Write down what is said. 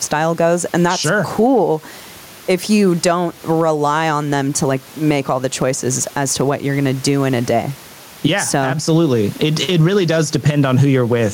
lifestyle goes, and that's sure. cool if you don't rely on them to like make all the choices as to what you're going to do in a day. Yeah, so. absolutely. It it really does depend on who you're with,